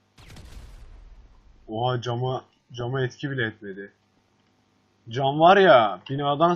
Oha cama cama etki bile etmedi. Cam var ya binadan